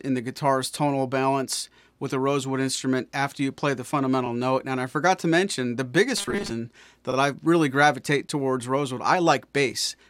in the guitar's tonal balance with a rosewood instrument after you play the fundamental note. And I forgot to mention the biggest reason that I really gravitate towards rosewood. I like bass,